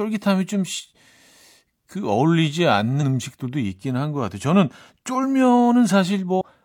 쫄깃함이 좀그 어울리지 않는 음식들도 있기는한것 같아요. 저는 쫄면은 사실 뭐